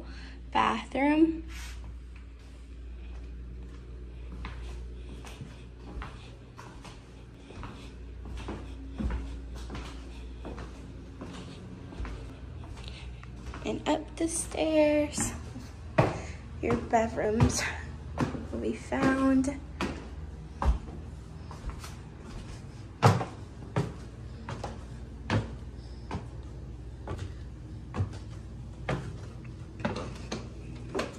bathroom and up the stairs. Your bedrooms will be found.